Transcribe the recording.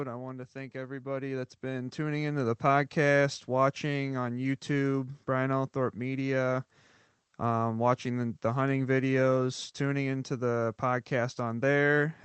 I wanted to thank everybody that's been tuning into the podcast, watching on YouTube, Brian Althorpe Media, um, watching the, the hunting videos, tuning into the podcast on there,